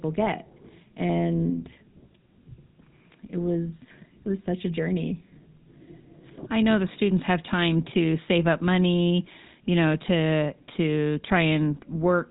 get. And it was it was such a journey. I know the students have time to save up money, you know, to to try and work